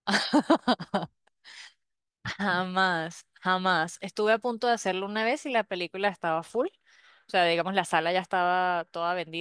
Jamás, jamás. Estuve a punto de hacerlo una vez y la película estaba full. O sea, digamos, la sala ya estaba toda vendida,